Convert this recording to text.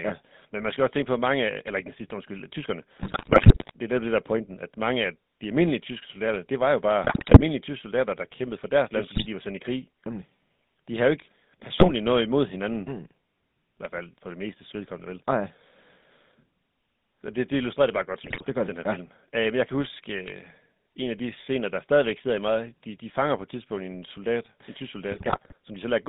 Ikke? Ja. Men man skal også tænke på mange, eller ikke nazister, undskyld, øh, tyskerne. Mm. Man skal, det er det der pointen, at mange af de almindelige tyske soldater, det var jo bare almindelige tyske soldater, der kæmpede for deres land, yes. fordi de var sendt i krig. Jamen. De har jo ikke personligt noget imod hinanden. Mm. I hvert fald for det meste vedkommende, vel? Ej. Ah, det, det illustrerer det bare godt, synes jeg, det gør det, den her ja. film. Øh, jeg kan huske, øh, en af de scener, der stadigvæk sidder i meget, de, de fanger på et tidspunkt en soldat, en tysk soldat, ja. som de så lader